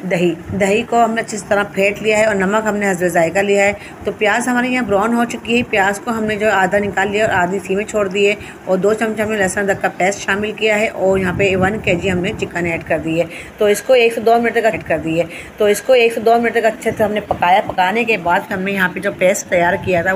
दही दही को हमने अच्छी तरह फेंट लिया है और नमक हमने हंसवे जायका लिया है तो प्याज हमारे यहाँ ब्राउन हो चुकी है प्याज को हमने जो आधा निकाल लिया और आधी सी में छोड़ दिए और दो चमच हमने लहसुन अदरक का पेस्ट शामिल किया है और यहाँ पर वन के जी हमने चिकन ऐड कर दी है तो इसको एक से दो मिनट तक अच्छे से हमने पकाया पकाने के बाद हमने यहाँ पर जो पेस्ट तैयार किया था